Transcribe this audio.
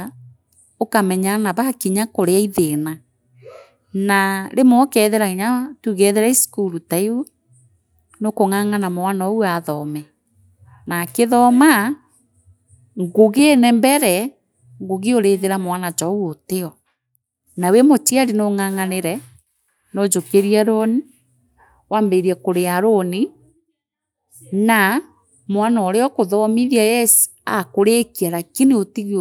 ukamonyaara baa kirya. Kuaria ii thira naa rimwe ukathira nyaa tuuge ii cukuru taiu nukung’ang’ana mwarou aathome naakithoomaa ngugine mbere ngugi urithire mwanajou utiyo naa wii muchiari nuung’ang’anire nujukiru loan waambine kuria loan naa mwanaoria ukuthomitwa yes akurikia lakini utigi